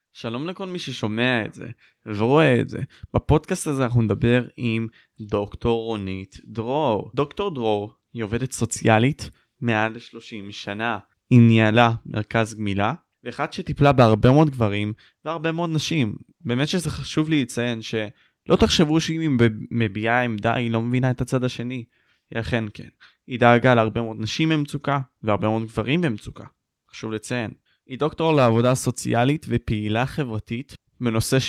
שלום לכל מי ששומע את זה ורואה את זה. בפודקאסט הזה אנחנו נדבר עם דוקטור רונית דרור. דוקטור דרור היא עובדת סוציאלית מעל ל-30 שנה. היא ניהלה מרכז גמילה, ואחת שטיפלה בהרבה מאוד גברים והרבה מאוד נשים. באמת שזה חשוב לי לציין שלא תחשבו שאם היא מביעה עמדה היא לא מבינה את הצד השני. היא אכן כן. היא דאגה להרבה מאוד נשים במצוקה והרבה מאוד גברים במצוקה. חשוב לציין. היא דוקטור לעבודה סוציאלית ופעילה חברתית בנושא